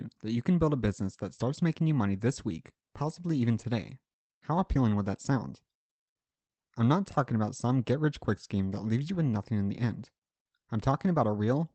you that you can build a business that starts making you money this week, possibly even today, how appealing would that sound? I'm not talking about some get rich quick scheme that leaves you with nothing in the end. I'm talking about a real,